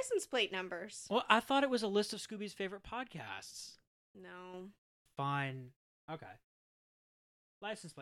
license plate numbers. Well, I thought it was a list of Scooby's favorite podcasts. No. Fine. Okay. License plate